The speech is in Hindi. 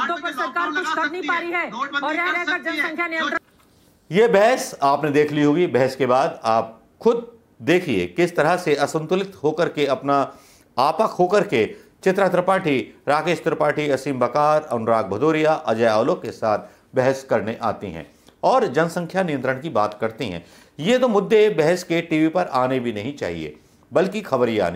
मुद्दों पर सरकार कुछ कर नहीं पा रही है और रहकर जनसंख्या नियंत्रण ये बहस आपने देख ली होगी बहस के बाद आप खुद देखिए किस तरह से असंतुलित होकर के अपना आपक होकर के चित्रा त्रिपाठी राकेश त्रिपाठी असीम बकार अनुराग भदौरिया अजय अवलोक के साथ बहस करने आती हैं और जनसंख्या नियंत्रण की बात करती हैं ये तो मुद्दे बहस के टीवी पर आने भी नहीं चाहिए बल्कि खबर ये आनी